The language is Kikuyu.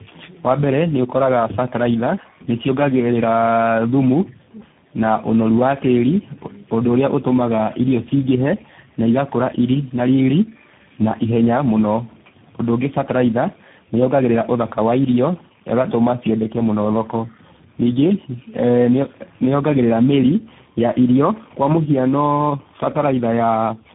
Wambere nĩũkoraga bataraitha, nĩciongagĩrĩra thumu, na ũnoru wa tĩri ũndũ ũrĩa n ũtũmaga irio cingĩhe, na igakũra irĩ na riri na ihenya mũno, ũndũ ũngĩ bataraitha nĩyongagĩrĩra ũthaka wa irio, negatũma ciendeke mũno thoko, ningĩ eeh nĩyongagĩrĩra mĩri ya irio kwa mũhiano bataraitha ya